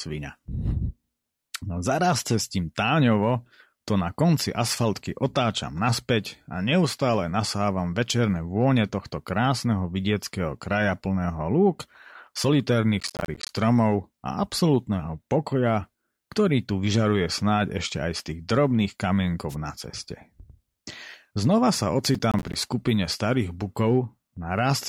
svina. No, Zarazte s tým táňovo, to na konci asfaltky otáčam naspäť a neustále nasávam večerné vône tohto krásneho vidieckého kraja plného lúk, solitérnych starých stromov a absolútneho pokoja, ktorý tu vyžaruje snáď ešte aj z tých drobných kamienkov na ceste. Znova sa ocitám pri skupine starých bukov na rás